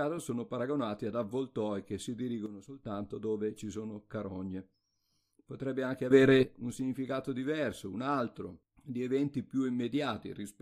caso sono paragonati ad avvoltoi che si dirigono soltanto dove ci sono carogne potrebbe anche avere un significato diverso, un altro di eventi più immediati rispetto